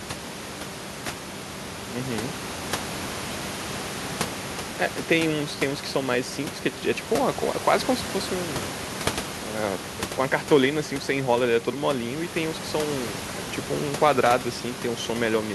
Uhum. É, tem uns, tem uns que são mais simples, que é, ti- é tipo uma, co- quase como se fosse um. ah, com a cartolina, assim, você enrola, ele é todo molinho. E tem uns que são é, tipo um quadrado, assim, que tem um som melhor